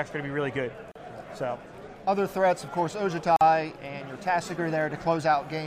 deck's going to be really good. So. Other threats, of course, Ojutai and your Tasigur there to close out